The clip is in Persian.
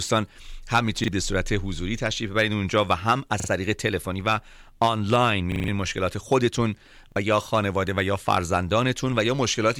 دوستان هم میتونید به صورت حضوری تشریف ببرید اونجا و هم از طریق تلفنی و آنلاین میتونید مشکلات خودتون و یا خانواده و یا فرزندانتون و یا مشکلاتی